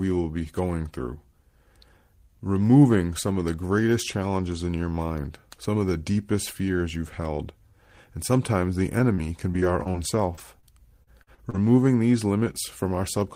we will be going through. Removing some of the greatest challenges in your mind, some of the deepest fears you've held, and sometimes the enemy can be our own self. Removing these limits from our